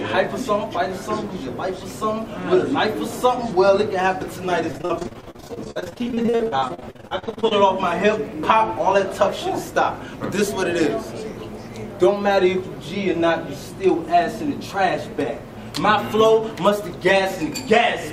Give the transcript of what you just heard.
hype or something, fight or something, lose your life or something, with a knife or something? Well, it can happen tonight, it's nothing. So let's keep it hip hop. I can pull it off my hip, pop, all that tough shit stop. But this what it is. Don't matter if you G or not, you still ass in the trash bag. My flow must have gas in the gas